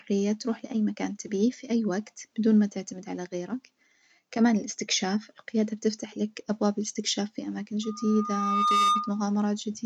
الحرية تروح لأي مكان تبيه في أي وجت بدون ما تعتمد على غيرك، كمان الاستكشاف القيادة بتفتح لك أبواب الاستكشاف في أماكن جديدة وتجربة مغامرات